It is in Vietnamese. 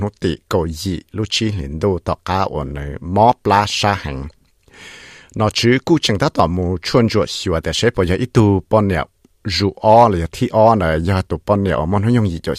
หุติโกยีลุชีหินดูต่อก้าอ่อนเลยมอปลาชาหัง nó chứ cú chẳng ta tỏ mù chuan chuột xìa để sẽ bỏ giờ ít tu bọn nẹo dù o là thi o là giờ tụ bọn nẹo món hông dùng gì cho